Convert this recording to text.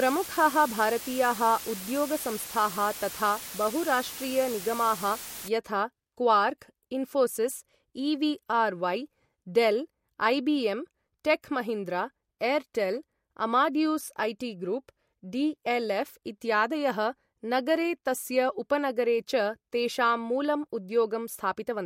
प्रमुखाः भारतीयाः उद्योग संस्थाः तथा बहुराष्ट्रीयनिगमाः यथा Quark, Infosys, EVRY., Dell, IBM Tech Mahindra, Airtel, Amadeus IT. Group, DLF. इत्यादयः नगरे तस्य उपनगरे च तेषां मूलम् उद्योगं स्थापितवन्तः।